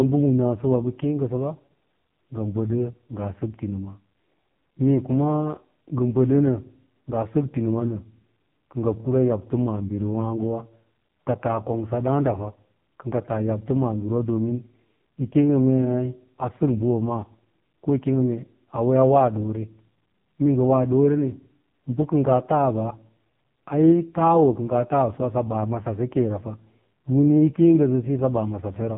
bɚ winasɚɓɚ ɓɚ kêê ngɚsɚa ngɚ were ngaa sɚk tinima mee kuma ngɚ bɚdɚ nɚ ngaa sɚk tinima nɚ kɚ ngɚ kura yabto maahn ri wango nra ngɚ taa kongsa dààuda fay kɚ nga taa ybto maalin iira pomin ke ngɚ mei a sɚk bɚbamaa ko yi kee ngɚ mee auwe a wa doore. Mee ngɚ wa doore nɚ bɚ kɚ anaa tas ɓa ai taawo ko ngaaw laa suwa sɚ ɓan ma sase, ke ra fa wine ji kii ngɚsɚsisi sɚ ɓaa ma sasera